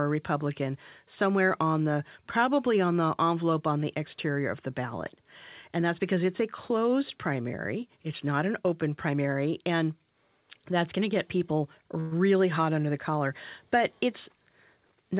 a Republican somewhere on the probably on the envelope on the exterior of the ballot. And that's because it's a closed primary, it's not an open primary and that's going to get people really hot under the collar. But it's